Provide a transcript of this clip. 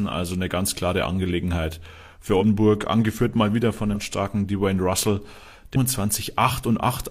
also eine ganz klare Angelegenheit für Oldenburg, angeführt mal wieder von ganz starken Dwayne Russell, 25 8 und 8